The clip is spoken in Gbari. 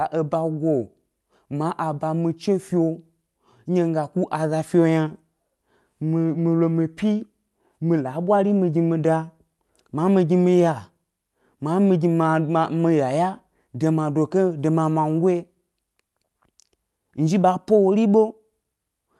eba go ma aba mi che fio, nɗye mi ga ku aza fio yna, mi lo mi pyi mi la ɓwari mi gi mi da, ma mi gi ʻya, ma mi gi mi yaya de mi adoke de miamangoyi yi, mi zhi ɓa po wori ɓe